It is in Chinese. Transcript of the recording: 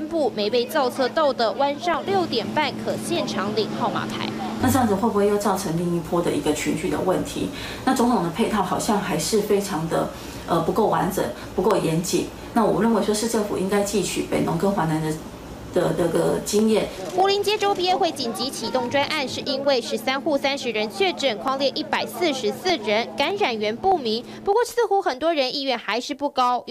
布，没被造册到的晚上六点半可现场领号码牌。那这样子会不会又造成另一波的一个群聚的问题？那总统的配套好像还是非常的呃不够完整，不够严谨。那我认为说，市政府应该汲取北农跟华南的的这个经验。武林街周边会紧急启动专案，是因为十三户三十人确诊，狂列一百四十四人感染源不明。不过似乎很多人意愿还是不高。